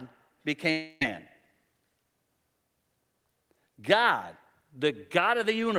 became man. God, the God of the